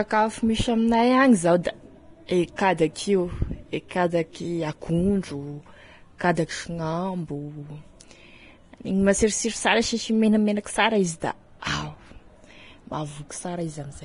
sakafo misy aminay agny zao da e kadaky io. E kadaky akondro, kadaky soanambo, iny masirosiro sara asiagny menaky sara izy da ao, mahavoky sara izy amin'izay.